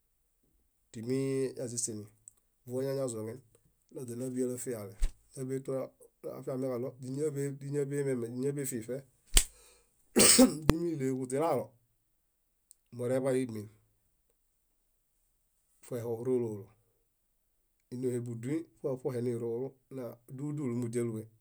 timi yaziśĩli monañazoŋen náḃelo fiale náḃe toafiamikalo źiñaḃe fife źimiɭeġuźilaalo, muereḃaimin fehoerelólo. Inohebuduñ ṗohe ṗohe nirũrũ badulu dulu mudialue